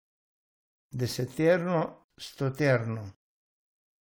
Deseterno, stoterno.